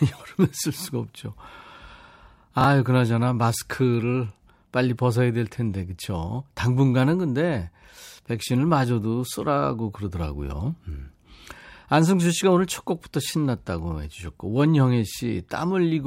여름에 쓸 수가 없죠. 아유, 그나저나 마스크를 빨리 벗어야 될 텐데, 그쵸? 당분간은 근데 백신을 맞아도 쓰라고 그러더라고요. 음. 안승준 씨가 오늘 첫 곡부터 신났다고 해주셨고 원영애 씨땀